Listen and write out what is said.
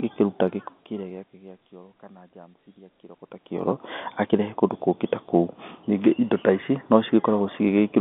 angĩkĩruta gĩko kĩrĩa gĩake gĩa kĩoro kana germs irĩa angĩrogota kĩoro akĩrehe kũndũ kũngĩ ta kũu, ningĩ indo ta ici no cigĩkoragwo cigĩgĩkĩrwo